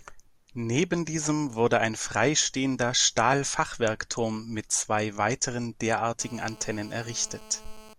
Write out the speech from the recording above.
Neben diesem wurde ein freistehender Stahlfachwerkturm mit zwei weiteren derartigen Antennen errichtet.